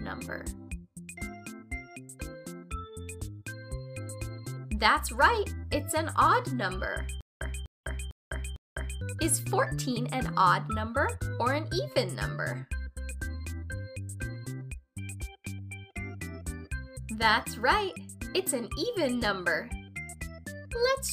number? That's right, it's an odd number. Is 14 an odd number or an even number? That's right, it's an even number. Let's